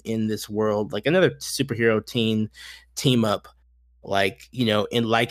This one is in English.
in this world, like another superhero teen team up, like you know, in likened